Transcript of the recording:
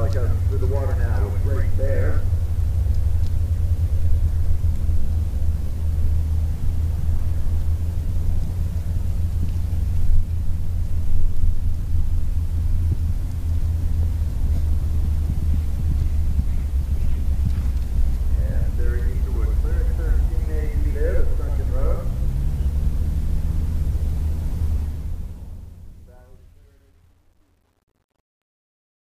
through the water now with Great Bear. Valley is clear at 18. She's one from home now. Up and over